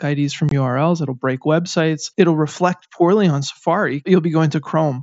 IDs from URLs. It'll break websites. It'll reflect poorly on Safari. You'll be going to Chrome